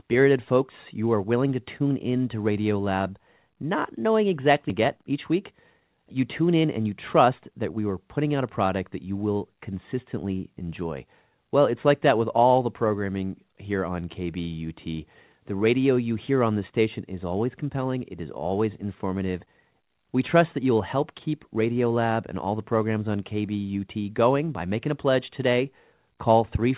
spirited folks. You are willing to tune in to Radiolab not knowing exactly get each week. You tune in and you trust that we are putting out a product that you will consistently enjoy. Well, it's like that with all the programming here on KBUT. The radio you hear on the station is always compelling, it is always informative we trust that you'll help keep Radiolab and all the programs on KBUT going by making a pledge today. Call